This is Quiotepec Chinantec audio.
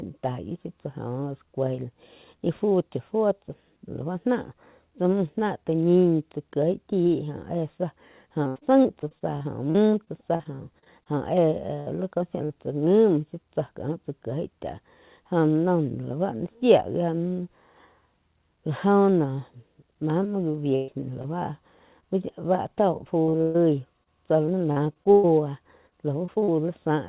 taig wi shiu tsá joh escuela íh fu chá fuo lá bá náh chá mgú tsá ñin tsá kieg chi óh éh záh joh sain tsá zá joh muhh tsá záh jó éh có shi la chá ngui muo tsá cóh chá kieg cháh joh lá noh la ba shía gáh. La joh noh má muo gobierno báh shiu tó fu loi tsáh lí náh cuó lau fú li záh